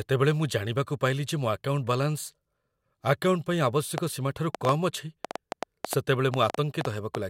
ଯେତେବେଳେ ମୁଁ ଜାଣିବାକୁ ପାଇଲି ଯେ ମୋ ଆକାଉଣ୍ଟ ବାଲାନ୍ସ ଆକାଉଣ୍ଟ ପାଇଁ ଆବଶ୍ୟକ ସୀମାଠାରୁ କମ୍ ଅଛି, ସେତେବେଳେ ମୁଁ ଆତଙ୍କିତ ହେବାକୁ